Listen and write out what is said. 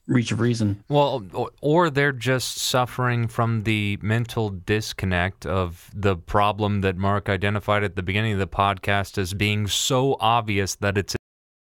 reach of reason. Well, or, they're just suffering from the mental disconnect of the problem that Mark identified at the beginning of the podcast as being so obvious that it's a